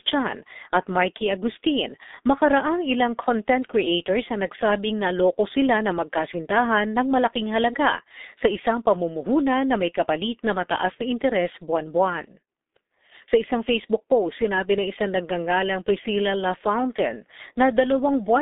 at Mikey Agustin. Makaraang ilang content creators ang nagsabing naloko sila na magkasintahan ng malaking halaga sa isang pamumuhuna na may kapalit na mataas na interes buwan-buwan. Sa isang Facebook post, sinabi ng isang nagganggalang Priscilla La LaFountain na dalawang buwan